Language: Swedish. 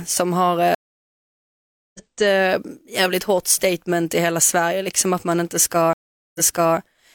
som har eh, ett eh, jävligt hårt statement i hela Sverige, liksom att man inte ska